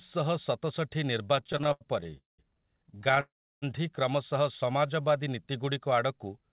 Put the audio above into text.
ଉଣେଇଶଶହସତଷଠି ନିର୍ବାଚନ ପରେ, ଗାନ୍ଧୀ କ୍ରମଶଃ ସମାଜବାଦୀ ନୀତିଗୁଡ଼ିକ ଆଡ଼କୁ